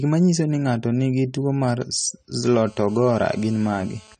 manyiso ni ng'ato nigi tuwo mar Zlotogora gin mage?